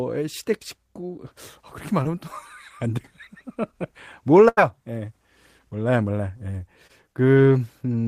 시댁 식구, 아, 그렇게 말하면 또 안 돼. 몰라요. 예. 몰라요, 몰라요. 예. 그, 음,